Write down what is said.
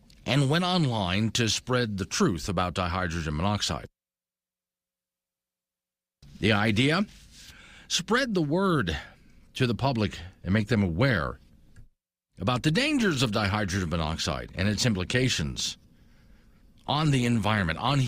and went online to spread the truth about dihydrogen monoxide. The idea? Spread the word to the public and make them aware about the dangers of dihydrogen monoxide and its implications on the environment, on